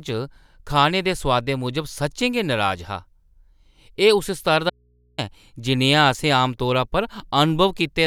च खाने दे सोआदै मूजब सच्चें गै नराज हा। एह् उस स्तर ऐ जनेहा असें आमतौरा पर अनुभव कीते